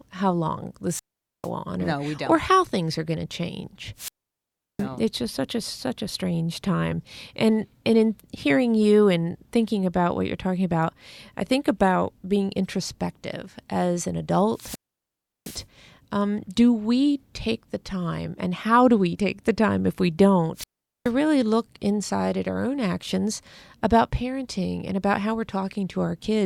how long this on, or, no, we don't, or how things are going to change. don't. It's just such a such a strange time, and and in hearing you and thinking about what you're talking about, I think about being introspective as an adult, um, do we take the time, and how do we take the time if we don't, really look inside at our own actions about parenting and about how we're talking to our kids,